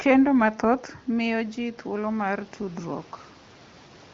Kendo mathoth miyo ji thuolo mar tudruok